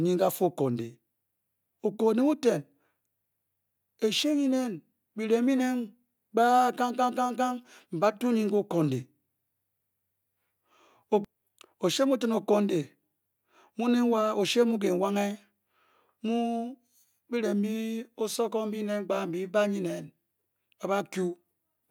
nyin ke kafa o kondi okondi mu eten eshe nyi neen byire nnyin Kang Kang Kang mbe ba-tun n nyin ke okondi oshe mu eten okondi mu neen wa oshe kiinwange mu byire mbyi osokon gbaat byi-bakyu